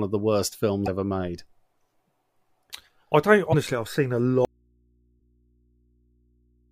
of the worst films ever made. I don't honestly. I've seen a lot